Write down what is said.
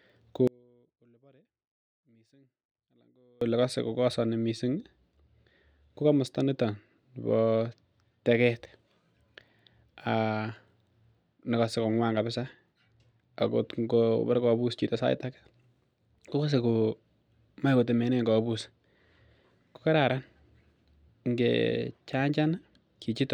ko elekosoni missing ih ko komosta niton nebo tegeet nekose kong'wan kabisa ako ngobore kobus chito sait age kokose komoe kotemenen kobus ko kararan ngechanjan chichiton